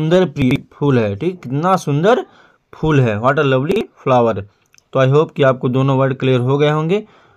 सुंदर प्री फूल है ठीक कितना सुंदर फूल है व्हाट अ लवली फ्लावर तो आई होप कि आपको दोनों वर्ड क्लियर हो गए होंगे